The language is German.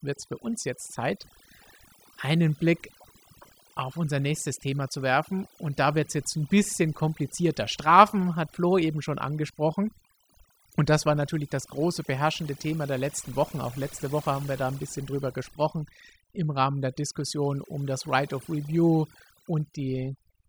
wird es für uns jetzt Zeit, einen Blick auf unser nächstes Thema zu werfen. Und da wird es jetzt ein bisschen komplizierter. Strafen hat Flo eben schon angesprochen. Und das war natürlich das große beherrschende Thema der letzten Wochen. Auch letzte Woche haben wir da ein bisschen drüber gesprochen im Rahmen der Diskussion um das Right of Review und die,